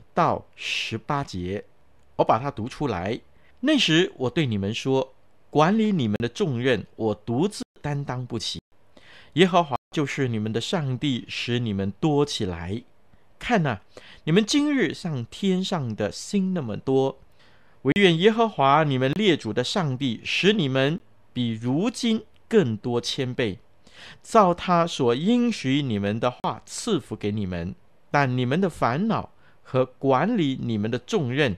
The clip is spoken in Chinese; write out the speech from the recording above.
到十八节，我把它读出来。那时我对你们说，管理你们的重任我独自担当不起。耶和华就是你们的上帝，使你们多起来。看呐，你们今日像天上的星那么多，惟愿耶和华你们列祖的上帝使你们比如今更多千倍，照他所应许你们的话赐福给你们。但你们的烦恼。和管理你们的重任，